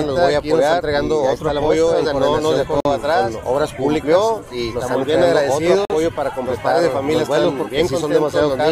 los voy a apoyar entregando otro apoyo no nos dejó atrás obras públicas y nos estamos bien agradecidos apoyo para completar de familias bien son demasiado caros